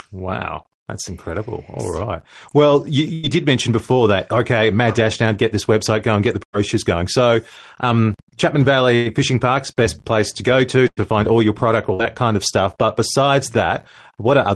Wow. That's incredible. All right. Well, you, you did mention before that, okay, Mad Dash now, get this website going, get the brochures going. So, um, Chapman Valley Fishing Park's best place to go to to find all your product, all that kind of stuff. But besides that, what are other